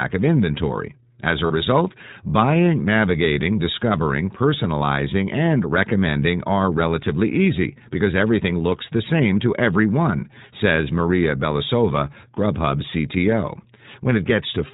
of inventory. As a result, buying, navigating, discovering, personalizing, and recommending are relatively easy because everything looks the same to everyone, says Maria Belousova, Grubhub CTO. When it gets to